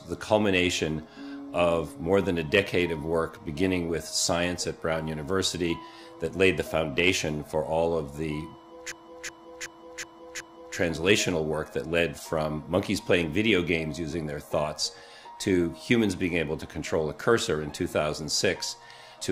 the culmination of more than a decade of work, beginning with science at Brown University, that laid the foundation for all of the translational work that led from monkeys playing video games using their thoughts to humans being able to control a cursor in 2006 to